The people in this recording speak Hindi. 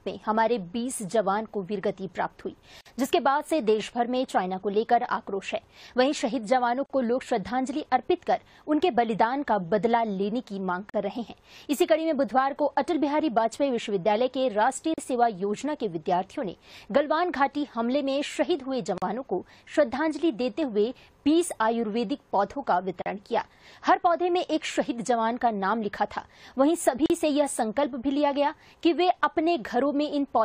में हमारे 20 जवान को वीरगति प्राप्त हुई जिसके बाद से देश भर में चाइना को लेकर आक्रोश है वहीं शहीद जवानों को लोग श्रद्धांजलि अर्पित कर उनके बलिदान का बदला लेने की मांग कर रहे हैं इसी कड़ी में बुधवार को अटल बिहारी वाजपेयी विश्वविद्यालय के राष्ट्रीय सेवा योजना के विद्यार्थियों ने गलवान घाटी हमले में शहीद हुए जवानों को श्रद्धांजलि देते हुए 20 आयुर्वेदिक पौधों का वितरण किया हर पौधे में एक शहीद जवान का नाम लिखा था वहीं सभी से यह संकल्प भी लिया गया कि वे अपने घरों में इन